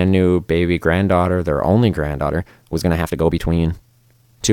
new baby granddaughter, their only granddaughter, was going to have to go between two